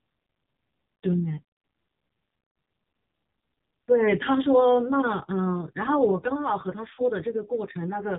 对，对，他说那嗯，然后我刚好和他说的这个过程，那个